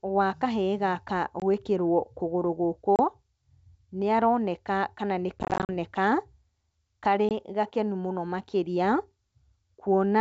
wa kahĩĩ gaka gũĩkĩrwo kũgũrũ gũkũ, nĩaroneka kana nĩkaroneka karĩ gakenu mũno makĩria kuona